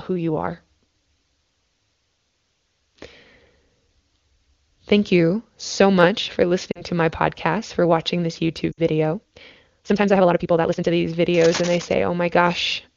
who you are. Thank you so much for listening to my podcast, for watching this YouTube video. Sometimes I have a lot of people that listen to these videos and they say, Oh my gosh,